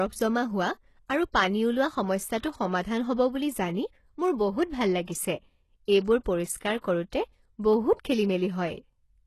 বৰফ জমা হোৱা আৰু পানী ওলোৱা সমস্যাটো সমাধান হ'ব বুলি জানি মোৰ বহুত ভাল লাগিছে, এইবোৰ পৰিষ্কাৰ কৰোঁতে বহুত খেলিমেলি হয়।